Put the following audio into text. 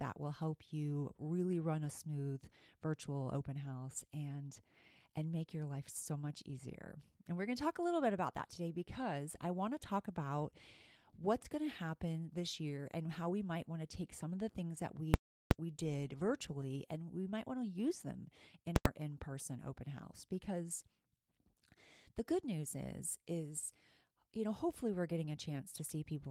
that will help you really run a smooth virtual open house and and make your life so much easier and we're going to talk a little bit about that today because I want to talk about what's going to happen this year and how we might want to take some of the things that we we did virtually and we might want to use them in our in-person open house because the good news is is you know hopefully we're getting a chance to see people